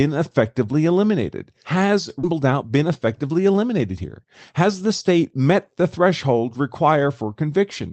been effectively eliminated? Has reasonable doubt been effectively eliminated here? Has the state met the threshold required for conviction?